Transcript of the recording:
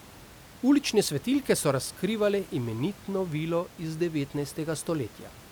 Ulične svetilke so razkrivale imenitno vilo iz devetnajstega stoletja.